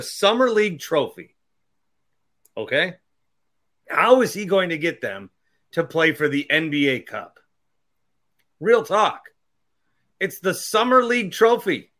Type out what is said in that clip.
summer league trophy, okay, how is he going to get them to play for the NBA Cup? Real talk. It's the Summer League trophy.